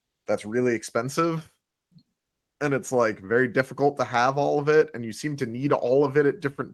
that's really expensive. And it's like very difficult to have all of it, and you seem to need all of it at different